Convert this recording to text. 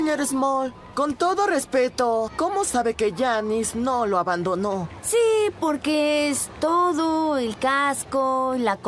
señor Small. Con todo respeto, ¿cómo sabe que Janis no lo abandonó? Sí, porque es todo, el casco, la